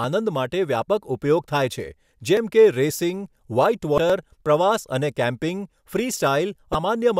આનંદ માટે વ્યાપક ઉપયોગ થાય છે, જેમ કે રેસિંગ, વ્હાઇટવોટર, પ્રવાસ અને કેમ્પિંગ, ફ્રીસ્ટાઇલ સામાન્ય